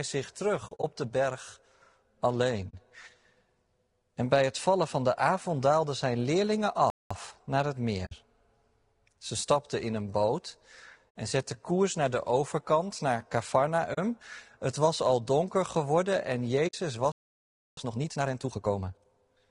zich terug op de berg alleen. En bij het vallen van de avond daalden zijn leerlingen af naar het meer. Ze stapten in een boot en zetten koers naar de overkant, naar Cafarnaum. Het was al donker geworden en Jezus was nog niet naar hen toegekomen.